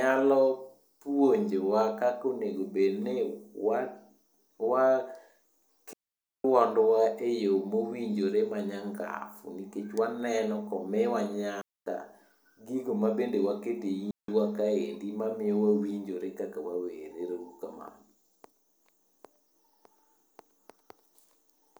nyalo puonjowa kaka onego bedni waketo dwondwa e yo mowinjore manyangafu nikech waneno komiwa nyaka gigo mabende waketo e itwa kaendi mamiyo wawinjore kaka wawer, ero uru kamano.